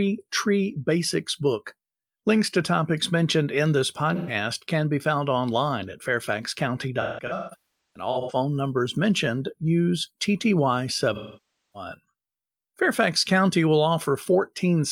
tree basics book. Links to topics mentioned in this podcast can be found online at fairfaxcounty.gov, and all phone numbers mentioned use TTY 711. Fairfax County will offer 14